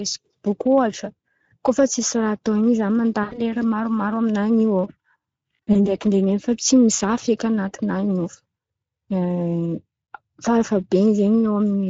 fesiboky ohatra. Koa fa tsisy raha atao in̈y zah mandan̈y lera maromaro amin̈any io ao ndraindraiky fa tsy mizaha feky an̈aty tan̈any io ao farafahaben̈y zen̈y eo amin̈'ny